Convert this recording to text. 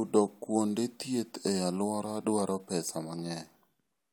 Yudo kuonde thieth e alworawa dwaro pesa mang'eny.